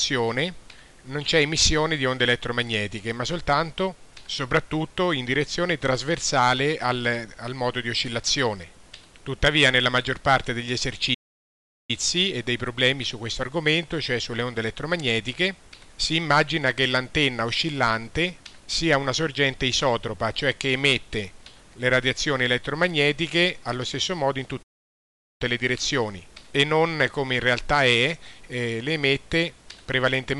oscillazione non c'è emissione di onde elettromagnetiche ma soltanto soprattutto in direzione trasversale al, al modo di oscillazione. Tuttavia nella maggior parte degli esercizi e dei problemi su questo argomento, cioè sulle onde elettromagnetiche, si immagina che l'antenna oscillante sia una sorgente isotropa, cioè che emette le radiazioni elettromagnetiche allo stesso modo in tutte le direzioni, e non come in realtà è, eh, le emette prevalentemente